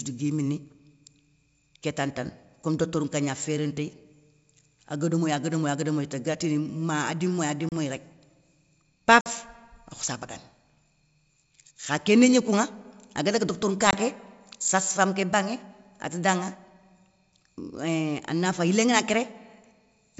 gui mini alada gna ta comme doctorou nka gnana féréntéyi. A gada moy a gada moy, a gada moy ta gatini ma adi moy adi moy rek paf a khossa bagandi. Kha kendagni kouŋa a ga daga doctorou nka ké sasse femme ké ti daŋa a ti daŋa a na fayi yilé ngana kéré a